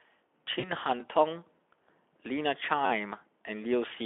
Chin Harn Tong Lina Chiam and Liu Si